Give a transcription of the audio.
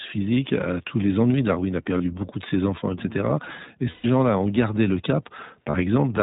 physiques, à tous les ennuis. Darwin a perdu beaucoup de ses enfants, etc. Et gens-là ont gardé le cap. Par exemple,